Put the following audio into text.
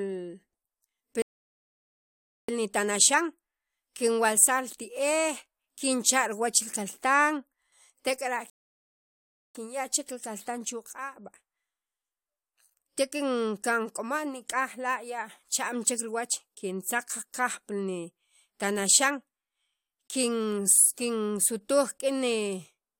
pi nitanaxan kinwelsaj li ti'ej kincha' riwqach li kaltran tek'ara' kinya chek li kaltan chu' q'a' b'a te kin kink'ama' nik'aj la' ya cham chek riwach kintzaq qaj pil ni tanaxan kin kinsutuj k'in ne